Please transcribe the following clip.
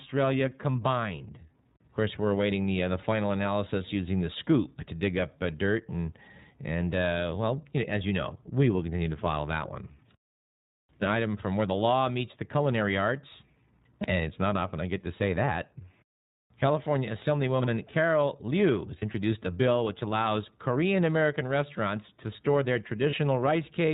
Australia combined. Of course, we're awaiting the uh, the final analysis using the scoop to dig up uh, dirt and and uh, well, you know, as you know, we will continue to follow that one. An item from where the law meets the culinary arts, and it's not often I get to say that. California Assemblywoman Carol Liu has introduced a bill which allows Korean American restaurants to store their traditional rice